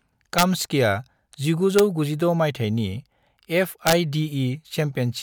काम्स्कीया 1996 माइथायनि FIDE. Championship